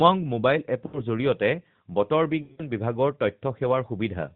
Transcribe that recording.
UMANG mobile app জৰিয়তে বতৰ বি়জ্ঞান বিভাগৰ তথ্য সেৱাৰ সুবিধা